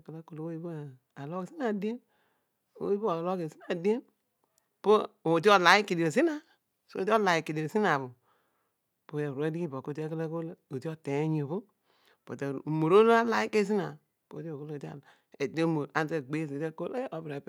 kok akoz alogh zina madien ouy bno ologh zina dien, kol oll zina odi oliki dio soro odi ohiaki zina paar obno radigini kodi aghol moodi oteeny in bro but aliki zina, kua. di oghol vedi aliki, modi modi podi oghul obtherappler